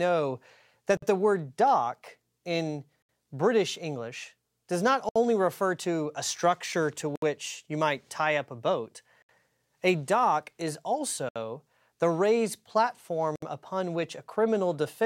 know that the word dock in British English does not only refer to a structure to which you might tie up a boat, a dock is also the raised platform upon which a criminal